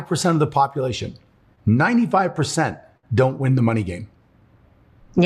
of the population, 95% don't win the money game.